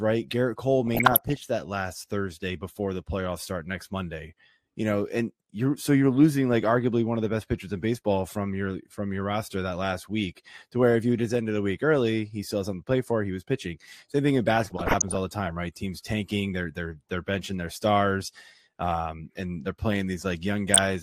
right? Gerrit Cole may not pitch that last Thursday before the playoffs start next Monday you know, and you're so you're losing like arguably one of the best pitchers in baseball from your from your roster that last week to where if you just ended the week early, he still has something to play for. He was pitching. Same thing in basketball. It happens all the time, right? Teams tanking, they're they're they're benching their stars, um, and they're playing these like young guys.